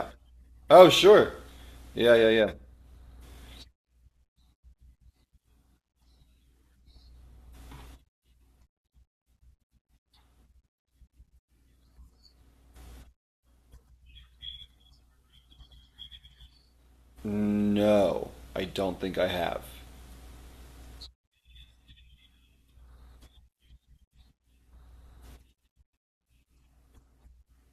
Oh, sure. Yeah, yeah, yeah. No, I don't think I have.